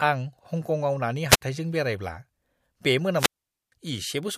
आं हंकंआव नानि हाथाइजों बेरायब्ला बे एसेबो